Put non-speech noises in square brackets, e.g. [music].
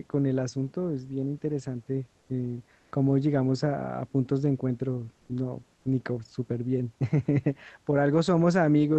con el asunto. Es bien interesante eh, cómo llegamos a, a puntos de encuentro. No, Nico, súper bien. [laughs] Por algo somos amigos,